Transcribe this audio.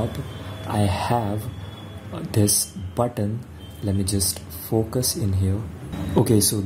I have uh, this button let me just focus in here okay so